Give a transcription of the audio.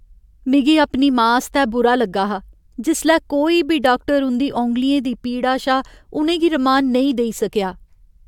मिगी अपनी मां आस्तै बुरा लग्गा हा जिसलै कोई बी डाक्टर उं'दी औंगलियें दी पीड़ा शा उ'नें गी रमान नेईं देई सकेआ।